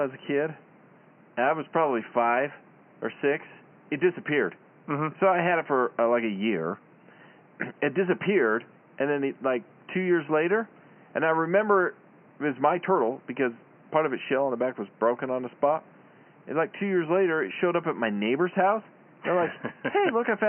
was a kid. I was probably five or six. It disappeared. Mm-hmm. So I had it for uh, like a year. It disappeared, and then it, like two years later, and I remember it was my turtle because part of its shell on the back was broken on the spot. And like two years later, it showed up at my neighbor's house. They're like, "Hey, look! I found